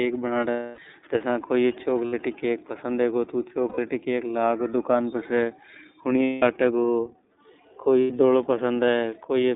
बनाड़ जसा कोई ये चॉकलेटी केक पसंद हे तो ऊ चॉकलेटी केक लगो दुकान पे से यूनिये कटेगा कोई घोलो पसंद हे कोई ये